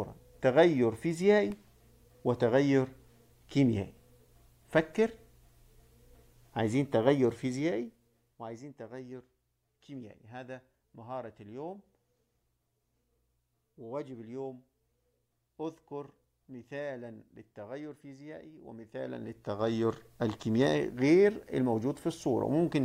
تغير فيزيائي وتغير كيميائي فكر عايزين تغير فيزيائي وعايزين تغير كيميائي هذا مهارة اليوم وواجب اليوم اذكر مثالا للتغير الفيزيائي ومثالا للتغير الكيميائي غير الموجود في الصورة وممكن